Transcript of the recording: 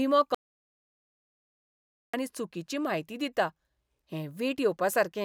विमो आनी चुकीची म्हायती दिता, हें वीट येवपासारकें.